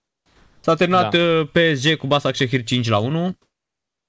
S-a terminat da. Uh, PSG cu Basak Shehir 5 la 1.